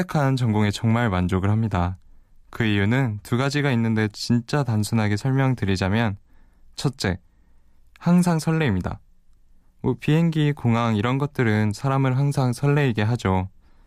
선택한 전공에 정말 만족을 합니다. 그 이유는 두 가지가 있는데 진짜 단순하게 설명드리자면 첫째, 항상 설레입니다. 뭐 비행기, 공항 이런 것들은 사람을 항상 설레이게 하죠.